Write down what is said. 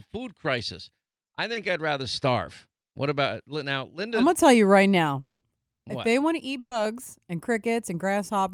food crisis. I think I'd rather starve. What about now, Linda? I'm going to tell you right now. What? If they want to eat bugs and crickets and grasshoppers